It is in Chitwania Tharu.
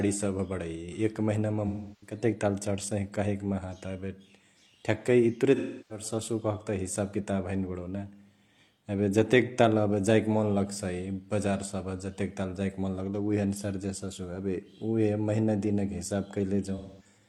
सभ बडै एक महिना म कतेक ताल चड्सही कहिक माहा त एबे ठयाक्कै इतुरे चाडससु कहके त हिसाब किताब हैने बडौ ना । एबे जतेक जाइक मन लगसई बजार सभ जतेक ताल जाईके मन लगले उह्र अनुसार जेससु एबे । उहे महिना दिनक हिसाब कैले जौं